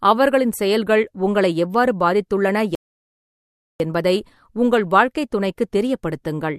அவர்களின் செயல்கள் உங்களை எவ்வாறு பாதித்துள்ளன என்பதை உங்கள் வாழ்க்கைத் துணைக்குத் தெரியப்படுத்துங்கள்.